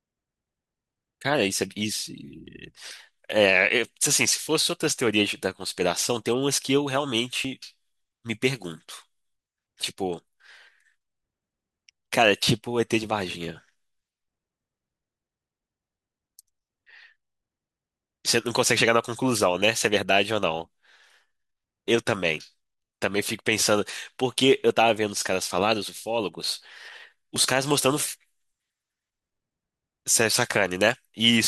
Cara, isso é. Isso, é, é, assim, se fosse outras teorias da conspiração, tem umas que eu realmente me pergunto. Tipo, cara, é tipo o ET de Varginha. Você não consegue chegar na conclusão, né? Se é verdade ou não. Eu também. Também fico pensando, porque eu tava vendo os caras falar, os ufólogos, os caras mostrando f- Sérgio Sacani, né? Isso,